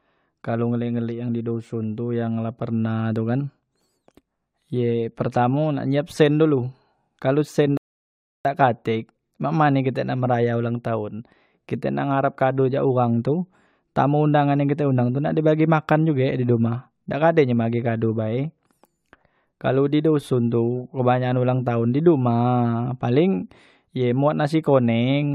kalu ngeliye ngeliye yang di doson tu yang la pernah tukan ye pertamo nak nyiap sen dulu kalu sen dak katek mak mane kite nak meraya ulang tahon kite nak ngarap kado cak uwang tu tamo undangan yang kite undang tu nak di bagi makan juge di humah dak kade ye bagi kado bae, kalu di doson tu kebanyakan ulang tahon di dumah paling ye nasi koneng